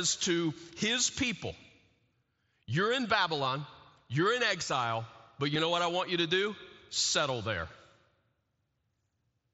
to his people You're in Babylon, you're in exile, but you know what I want you to do? Settle there.